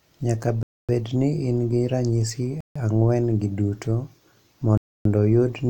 Nyaka bed ni in gi ranyisi ang�wen gi duto mondo oyud